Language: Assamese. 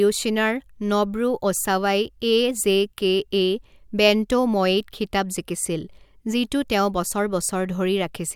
ইলিউশ্বিনাৰ ন'বৰু অ'চাৱাই A J K A bantamweight খিতাপ জিকিছিল, যিটো তেওঁ বছৰ বছৰ ধৰি ৰাখিছিল।